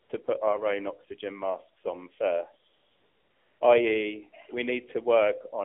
to put our own oxygen masks on first i.e., we need to work on